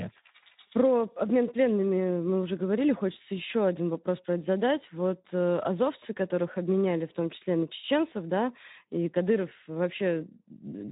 нет. Про обмен пленными мы уже говорили. Хочется еще один вопрос про это задать. Вот э, азовцы, которых обменяли в том числе на чеченцев, да, и Кадыров вообще довольно